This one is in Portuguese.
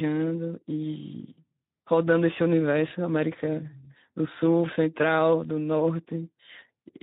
viajando e rodando esse universo, América do Sul, Central, do Norte.